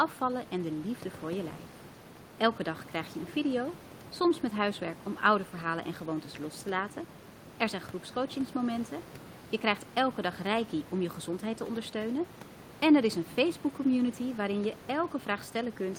afvallen en de liefde voor je lijf. Elke dag krijg je een video, soms met huiswerk om oude verhalen en gewoontes los te laten. Er zijn groepscoachingsmomenten. Je krijgt elke dag reiki om je gezondheid te ondersteunen. En er is een Facebook-community waarin je elke vraag stellen kunt